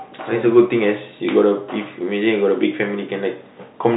it's a good thing as you got a imagine you got a big family you can like